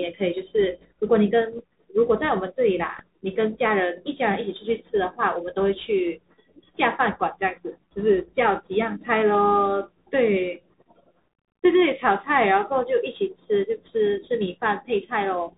也可以就是如果你跟如果在我们这里啦，你跟家人一家人一起出去吃的话，我们都会去下饭馆这样子，就是叫几样菜咯，对对对，在这里炒菜，然后过后就一起吃，就吃吃米饭配菜咯。